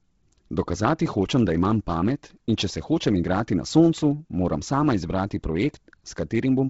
Dokazati hočem, da imam pamet, in če se hočem igrati na soncu, moram sama izbrati projekt, s katerim bom